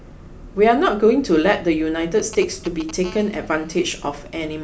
we are not going to let the United States to be taken advantage of any